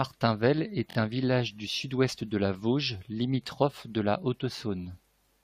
Martinvelle est un village du Sud-Ouest de la Vôge, limitrophe de la Haute-Saône.